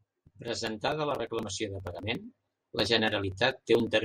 Presentada la reclamació de pagament, la Generalitat té un